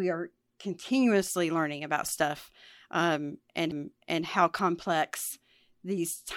we are continuously learning about stuff um, and how complex these